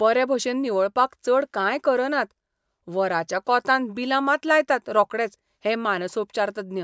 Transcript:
बरे भशेन निवळपाक चड कांय करनात, वराच्या कोंतान बिलां मात लायतात रोकडेच हे मनसोपचारतज्ञ!